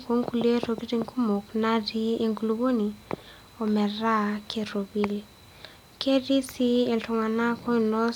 oo nkukie tokitin kumok natii enkulukoni o metaa keropil. Ketii sii iltung'anak oinos